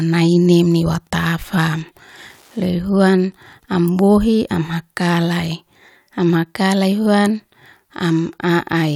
nainemni watafam, loy huan am bohi am hakalay, am hakalay huan am a'ai